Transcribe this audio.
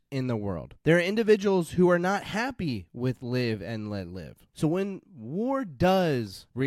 in the world. There are individuals who are not happy with live and let live. So when war does